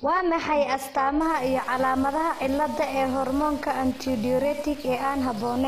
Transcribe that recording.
Waa maxay astamaha iyo calaamadaha cilada ee hormoonka antidiuretic ee aan habboonayn?